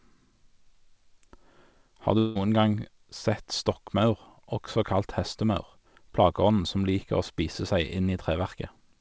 Har noen gang sett stokkmaur, også kalt hestemaur, plageånden som liker å spise seg inn i treverket?